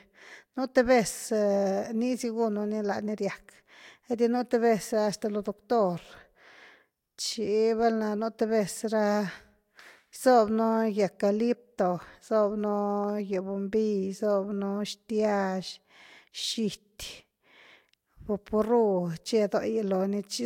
nn- th vez nisy gununi lani riak enty nu th vez hasta lo doctor, chi val na nu th vez ra gysobnu gyucalipto gysobnu gyee bombill gysobnu xtiazh, zhi’ti, vaporu che doi loni chi